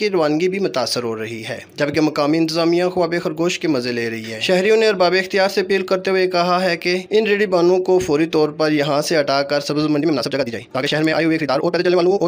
की रवानगी भी मुतासर हो रही है जबकि मकामी इंतजामिया ख्वाब खरगोश के मजे ले रही है शहरीों ने अरबाब इख्तियार से अपील करते हुए कहा है कि इन रेडी बानों को फौरी तौर पर यहाँ से हटाकर सब्ज मंडी में मुनासब जगह दी जाए ताकि शहर में आए हुए खरीदार और पैदल चलने वालों और